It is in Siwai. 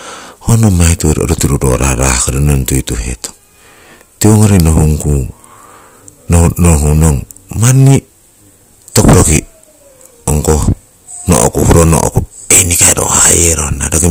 ho nommai tiwori orutiru ro raarah kori nong tuituhetong. tiwongori nohungkung nohuhnong manni toku roki ong koh huro nohku eh nikai ro hayerohnana roki